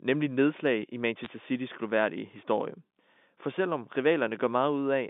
Nemlig nedslag i Manchester City's gloværdige historie. For selvom rivalerne gør meget ud af,